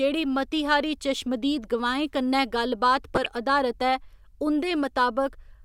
जेह्‌‌ड़ी मती हारी चश्मदीद गवाहें कन्नै गल्ल बात पर अधारत ऐ, उं'दे मताबक,